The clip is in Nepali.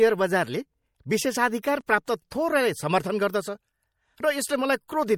बजारले विशेषाधिकार प्राप्त थोरैलाई समर्थन गर्दछ र यसले मलाई क्रोधित